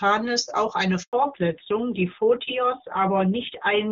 Theophanes auch eine Fortsetzung, die Photios aber nicht